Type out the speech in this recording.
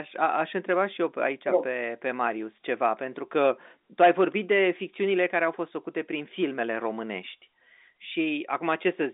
a, aș întreba și eu aici no. Da. pe, pe Marius ceva, pentru că tu ai vorbit de ficțiunile care au fost făcute prin filmele românești. Și acum ce să